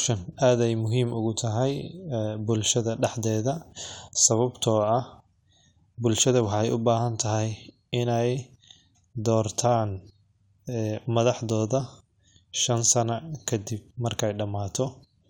ad ay muhim ugu tahay bulshada daxdedha, sababto ah bulshada waxay u bahantahay in ay dortan ee madaxdodha shan sana kadib markay damato.